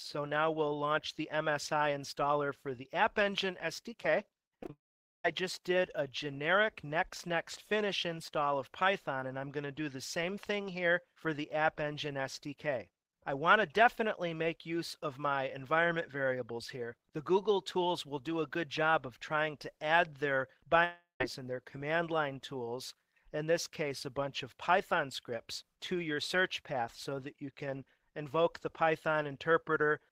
So now we'll launch the MSI installer for the App Engine SDK. And I just did a generic next next finish install of Python, and I'm going to do the same thing here for the App Engine SDK. I want to definitely make use of my environment variables here. The Google tools will do a good job of trying to add their binaries and their command line tools, in this case a bunch of Python scripts, to your search path so that you can invoke the Python interpreter